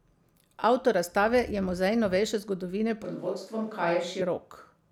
Avtor razstave je Muzej novejše zgodovine pod vodstvom Kaje Širok.